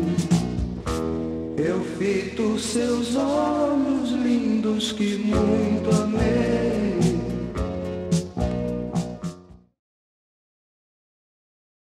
Repito seus olhos lindos que muito amei. Doces